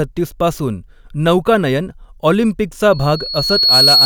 छत्तीस पासून नौकानयन ऑलिम्पिकचा भाग असत आला